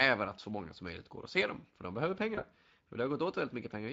kräver att så många som möjligt går och ser dem. För de behöver pengar. För det har gått åt väldigt mycket pengar att